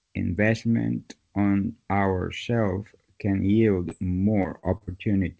Investment on our self can yield more opportunities.